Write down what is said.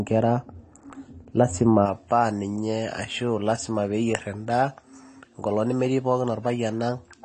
inkera lasima paaninye ashu lasima peeyierr endaa enkolong nemetii pookin orpayian ang